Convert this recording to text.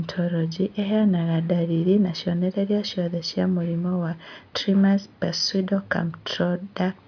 Ontology ĩheanaga ndariri na cionereria ciothe cia mũrimũ wa Trismus pseudocamptodactyly